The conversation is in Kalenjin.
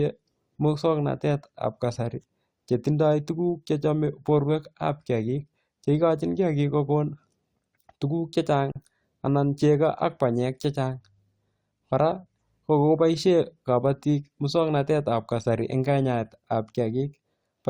muswoknotetab kasari chetindoi tuguk chechome borwekab kiagik cheikochin kiagik koko tuguk chechang anan chego ak banyek chechang kora kokoboishen kabotik muswoknotetab kasari en kanyaetab kiagik